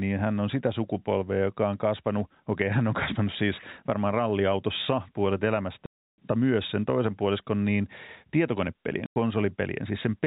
niin hän on sitä sukupolvea, joka on kasvanut, okei okay, hän on kasvanut siis varmaan ralliautossa puolet elämästään, mutta myös sen toisen puoliskon niin tietokonepelien, konsolipelien, siis sen